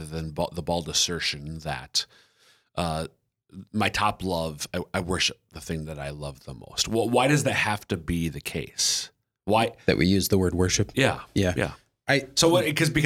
than ba- the bald assertion that uh, my top love, I, I, worship the thing that I love the most? Well, why does that have to be the case? Why that we use the word worship? Yeah, yeah, yeah. I so because